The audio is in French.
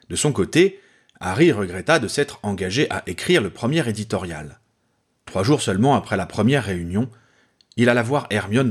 De son côté, Harry regretta de s'être engagé à écrire le premier éditorial. Trois jours seulement après la première réunion, il alla voir Hermione